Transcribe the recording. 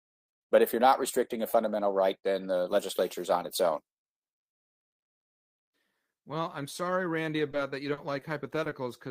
But if you're not restricting a fundamental right, then the legislature's on its own. Well, I'm sorry, Randy, about that. You don't like hypotheticals because